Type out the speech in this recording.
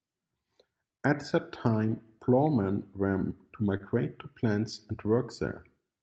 At that time ploughmen were to migrate to plants and work there.